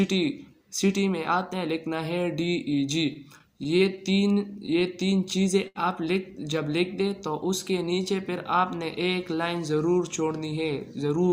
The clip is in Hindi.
सिटी सिटी में आपने लिखना है डी ई जी ये तीन ये तीन चीज़ें आप लिख जब लिख दें तो उसके नीचे फिर आपने एक लाइन ज़रूर छोड़नी है ज़रूर